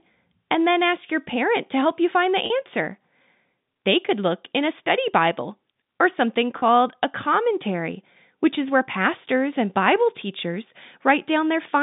and then ask your parent to help you find the answer. They could look in a study Bible or something called a commentary, which is where pastors and Bible teachers write down their